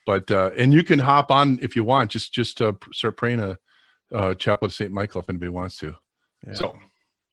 But uh, and you can hop on if you want. Just just uh, start praying a uh, chaplet of Saint Michael if anybody wants to. Yeah. So